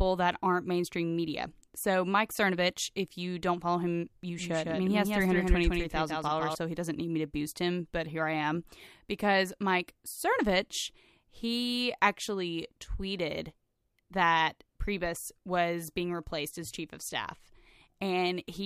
that aren't mainstream media. So, Mike Cernovich, if you don't follow him, you should. I mean, he has 323,000 followers, so he doesn't need me to boost him, but here I am. Because Mike Cernovich, he actually tweeted that Priebus was being replaced as chief of staff. And he